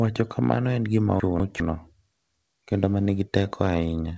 Wacho kamano en gima ochuno kendo manigi teko ahinya.